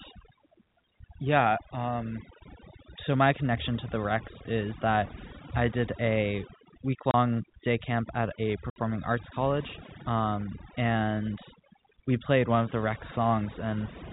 Yeah. Um, so my connection to the Wrecks is that I did a week long day camp at a performing arts college. Um, and we played one of the Wrecks songs, and